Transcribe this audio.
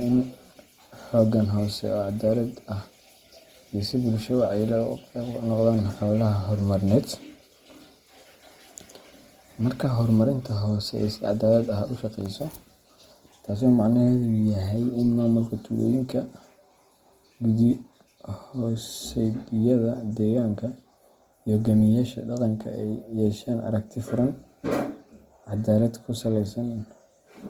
in hoggaan hoose oo cadaalad ah iyo bulsho wacyi leh ay qayb ka noqdaan hawlaha horumarineed. Marka hoggaaminta hoose ay si cadaalad ah u shaqeyso taasoo macnaheedu yahay in maamulka tuulooyinka, guddi-hoosaadyada deegaanka, iyo hogaamiyeyaasha dhaqanka ay yeeshaan aragti furan, caddaalad ku saleysan.